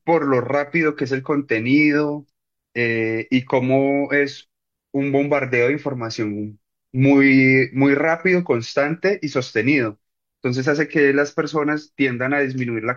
por lo rápido que es el contenido eh, y cómo es un bombardeo de información muy, muy rápido, constante y sostenido. Entonces hace que las personas tiendan a disminuir la